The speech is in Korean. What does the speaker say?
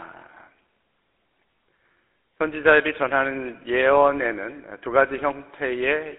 선지자들이 전하는 예언에는 두 가지 형태의